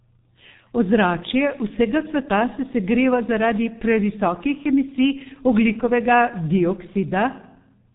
Ozračje vsega sveta se segreva zaradi previsokih emisij ogljikovega dioksida?